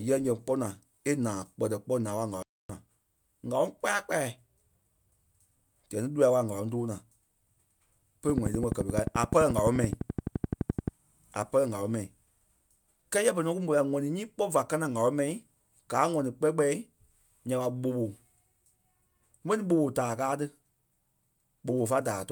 yɛŋ-yɛŋ kpɔ́ naa e naa kpɛtɛ kpɔ́ naa ɓé a ŋ̀áloŋ naa. ŋ̀áloŋ kpaya kpaya. Zɛŋ ŋí loa ɓe a ŋ̀áloŋ too naa. Pe ŋ̀ɔnii ti wɔ̀ kɛ pere kaa la. A pɛlɛ ŋ̀áloŋ mɛi, a pɛlɛ ŋ̀áloŋ mɛi. Kɛɛ yɛ berei nɔ kú mò lai, ŋ̀ɔnii nyii kpɔ́ va kanaŋ ŋ̀áloŋ mɛi gaa a ŋɔni kpɛ kpɛ̂ nya ɓa ɓɔɓɔ. Ḿve ni ɓɔɓɔ daa káa ti. ɓɔɓɔ fá daa